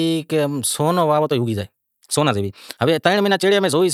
کہ اگر سون واہوو تو بھی اوگی زائے، ہوے ترن مہینڑا چیڑے زوئیس